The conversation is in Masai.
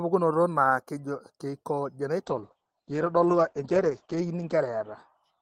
enapukunoto naa keicongenital, eitodolu nchere keini inkera eeta.